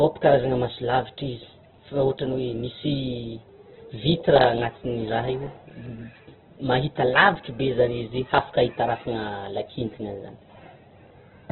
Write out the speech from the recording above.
karazana maso lavitra izy, fa ohatran'ny hoe misy vitre anatin'ny raha io mahita lavita be zany izy, hafaka hitarafana la kintana zany.